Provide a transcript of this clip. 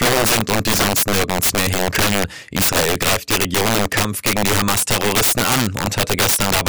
geflohen sind und die sonst nirgends mehr hin können. Israel greift die Region im Kampf gegen die Hamas-Terroristen an und hatte gestern dabei